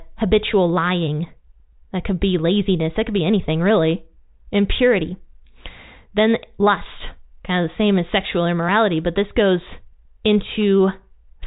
habitual lying. That could be laziness. That could be anything, really. Impurity. Then lust, kind of the same as sexual immorality, but this goes into